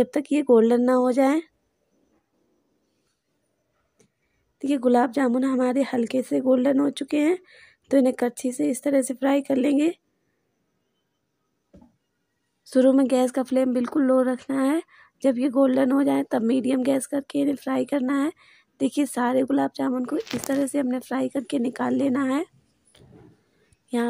जब तक ये गोल्डन ना हो जाए देखिए तो गुलाब जामुन हमारे हल्के से गोल्डन हो चुके हैं तो इन्हें कच्ची से इस तरह से फ्राई कर लेंगे शुरू में गैस का फ्लेम बिल्कुल लो रखना है जब ये गोल्डन हो जाए तब मीडियम गैस करके इन्हें फ्राई करना है देखिए सारे गुलाब जामुन को इस तरह से हमने फ्राई करके निकाल लेना है यहाँ